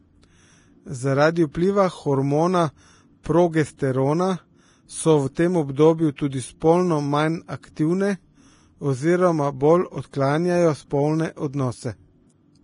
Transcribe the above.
Zaradi vpliva hormona progesterona so v tem obdobju tudi spolno manj aktivne oziroma bolj odklanjajo spolne odnose.